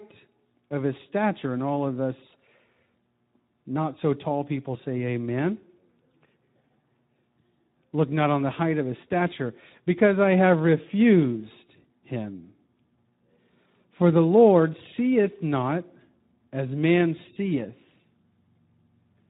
of his stature. And all of us not so tall people say amen. Look not on the height of his stature, because I have refused him. For the Lord seeth not as man seeth.